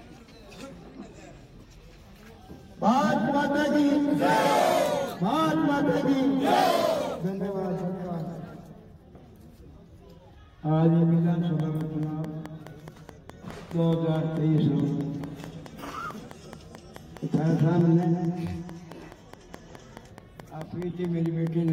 भारत माता की जय धन्यवाद आज विधानसभा में चुनाव दो हजार तेईस हो सामने आपकी मेरी बेटी